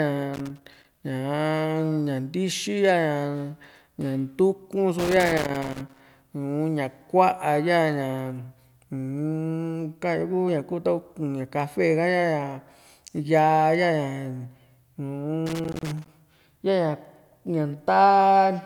ya´ña ñá´a ndi´xi ya´ña ndukuu´n só ya´ña un ña kuá ya´ña uu-n kaa´yo ku taku ña kafe ka ña yaa ya´ña uu-n ya´ña ndaa